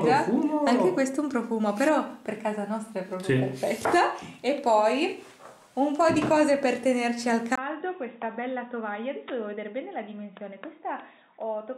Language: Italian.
anche questo è un profumo, però per casa nostra è proprio sì. perfetta. E poi un po' di cose per tenerci al caldo, questa bella tovaglia, adesso devo vedere bene la dimensione, questa ho